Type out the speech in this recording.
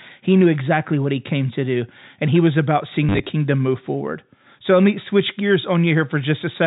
He knew exactly what he came to do, and he was about seeing the kingdom move forward. So let me switch gears on you here for just a